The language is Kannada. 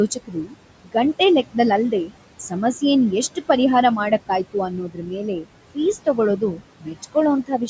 ಗಂಟೆ ಲೆಕ್ದಲ್ಲ್ ಅಲ್ದೇ ಸಮಸ್ಯೆನ್ ಎಷ್ಟ್‌ ಪರಿಹಾರ ಮಾಡಕ್ಕಾಯ್ತು ಅನ್ನೋದ್ರ್‌ ಮೇಲೆ ಫೀಸ್‌ ತಗೊಳೋದು ಮೆಚ್ಕೊಳೋಂಥ